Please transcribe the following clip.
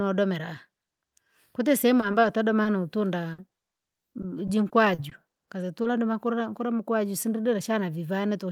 nodomera, kuti sehemu ambayo twadoma nutunda! M- jinkwaju kaanza tula dima kulila nkula mukwaju sindridile shana vivane